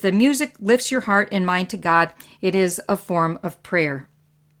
the music lifts your heart and mind to God, it is a form of prayer.